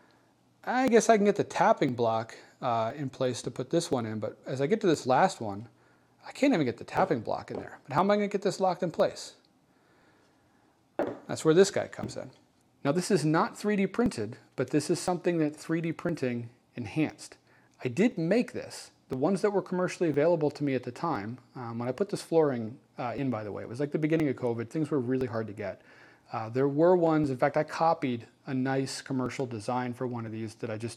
I guess I can get the tapping block uh, in place to put this one in, but as I get to this last one, I can't even get the tapping block in there. But how am I gonna get this locked in place? That's where this guy comes in. Now this is not 3D printed, but this is something that 3D printing enhanced. I did make this, the ones that were commercially available to me at the time, um, when I put this flooring uh, in, by the way, it was like the beginning of COVID, things were really hard to get. Uh, there were ones, in fact, I copied a nice commercial design for one of these that I just,